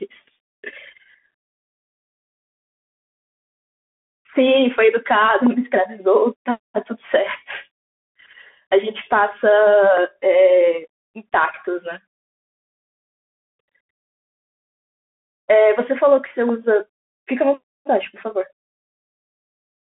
deles. Sim, foi educado, não me escravizou, tá, tá tudo certo. A gente passa é, intactos, né? É, você falou que você usa. Fica à vontade, por favor.